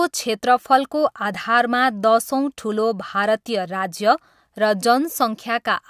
क्षेत्रफलको आधारमा दसौँ ठुलो भारतीय राज्य र जनसङ्ख्याका